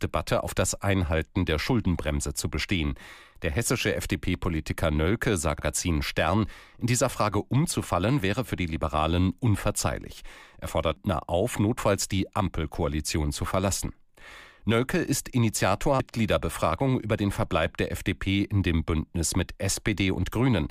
Haushaltsdebatte auf das Einhalten der Schuldenbremse zu bestehen. Der hessische FDP-Politiker Nölke sagte Magazin Stern, in dieser Frage umzufallen wäre für die Liberalen unverzeihlich. Er forderte Lindner auf, notfalls die Ampelkoalition zu verlassen. Nölke ist Initiator Mitgliederbefragung über den Verbleib der FDP in dem Bündnis mit SPD und Grünen.